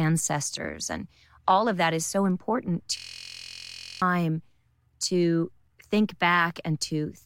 ancestors and all of that is so important to time to think back and to